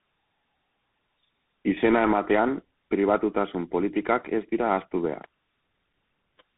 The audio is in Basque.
Izena ematean, pribatutasun politikak ez dira ahaztu behar.